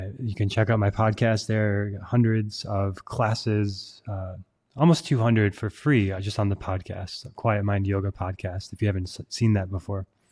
you can check out my podcast there. Hundreds of classes, uh, almost 200 for free, uh, just on the podcast, the Quiet Mind Yoga podcast. If you haven't seen that before,